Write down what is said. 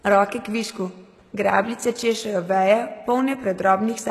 Roke kvišku, grabljice češejo veje, polne predrobnih